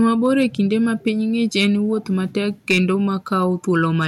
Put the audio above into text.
mabor e kinde ma piny ng'ich en wuoth matek kendo ma kawo thuolo